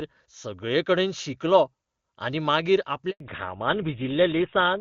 सगळेकडेन शिंकलो आनी मागीर आपल्या घामान भिजिल्ल्या लेंसान